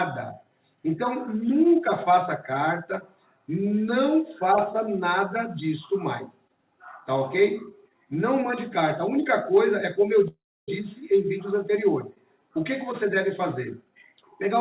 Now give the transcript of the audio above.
nada. Então, nunca faça carta, não faça nada disto mais. Tá ok? Não mande carta. A única coisa é, como eu disse em vídeos anteriores, o que, que você deve fazer? Pegar